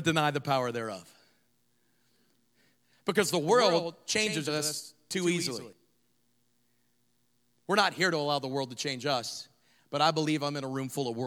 deny the power thereof. Because the world changes us too easily. We're not here to allow the world to change us, but I believe I'm in a room full of world